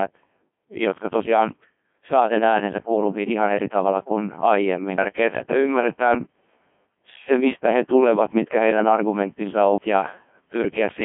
jotka tosiaan saa sen äänensä kuuluviin ihan eri tavalla kuin aiemmin. tärkeää, että ymmärretään se, mistä he tulevat, mitkä heidän argumenttinsa ovat ja pyrkiä